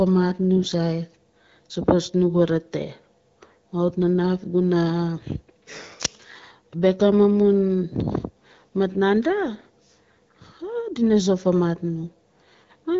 famat nu ziat sapos nu gu reta mah kawit gu naf guna bekim amun mit nanda oh dina sop famat nu ma